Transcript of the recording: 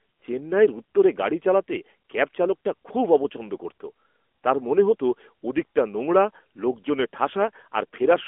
চেন্নাইয়ের উত্তরে গাড়ি চালাতে ক্যাব চালকটা খুব অপছন্দ করত। তার মনে হত ওদিকটা নোংরা, লোকজনে ঠাসা আর ফেরার